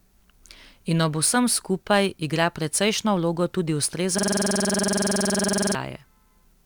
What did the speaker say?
In ob vsem skupaj igra precejšnjo vlogo tudi ustrezen ograje.